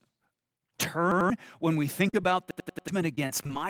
turn when we think about the judgment against my